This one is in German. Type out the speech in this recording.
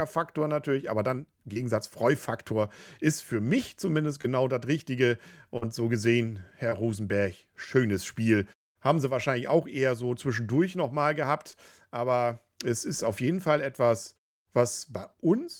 Ärgerfaktor natürlich, aber dann Gegensatz Freufaktor ist für mich zumindest genau das Richtige. Und so gesehen, Herr Rosenberg, schönes Spiel. Haben sie wahrscheinlich auch eher so zwischendurch nochmal gehabt, aber es ist auf jeden Fall etwas, was bei uns